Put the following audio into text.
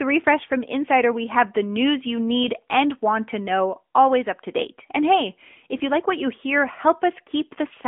the Refresh from Insider, we have the news you need and want to know, always up to date. And hey, if you like what you hear, help us keep the